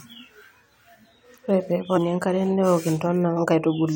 ore pee eponikini enkare neok intona oo nkaitubu